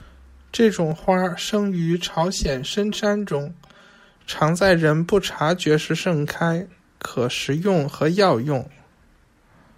这种花生于朝鲜深山中，常在人不察觉时盛开，可食用和药用。